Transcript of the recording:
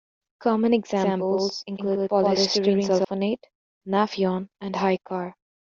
Common examples include polystyrene sulfonate, Nafion and Hycar.